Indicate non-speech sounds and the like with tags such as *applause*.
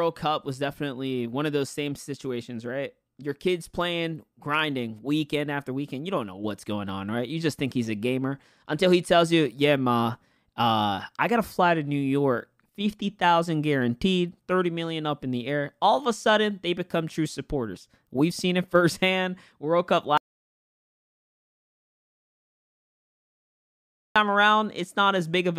Cup was definitely one of those same situations, right? Your kid's playing, grinding weekend after weekend. You don't know what's going on, right? You just think he's a gamer until he tells you, "Yeah, ma, uh, I got to fly to New York 50,000 guaranteed, 30 million up in the air. All of a sudden, they become true supporters. We've seen it *laughs* firsthand. World Cup last time around, it's not as big of